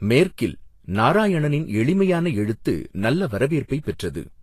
மேற்கில், நாராயணனின் எளிமையான எழுத்து நல்ல வரவேற்பைப் பெற்றது.